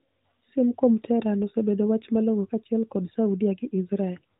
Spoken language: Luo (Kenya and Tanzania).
Siem kuom Tehran osebedo wach malong'okaachiel god Saudia gi Israel.